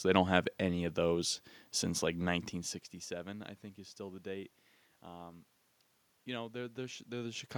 so They don't have any of those since like 1967, I think is still the date. Um, you know, they're the they're the Chicago